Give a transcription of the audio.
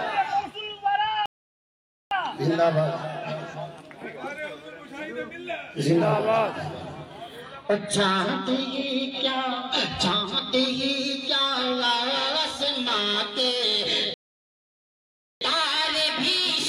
जिंदाबाद जिंदाबाद चाहते क्या चाहते